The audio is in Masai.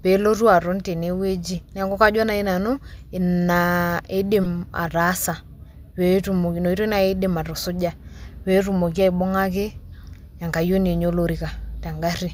otii enewueji. Kajo nai nanu, ina idim ataasa. Petumoki inoitoi nai idim atusuja, Petumoki aibung'aki enkayioni enye olorika, tegarri.